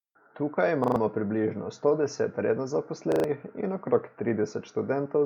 Tukaj imamo približno sto deset redno zaposlenih in okrog trideset študentov